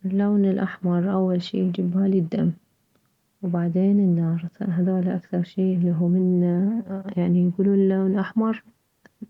اللون الاحمر اول شي يجي ببالي الدم وبعدين النار هذول اكثر شي انه من يعني يكولون اللون احمر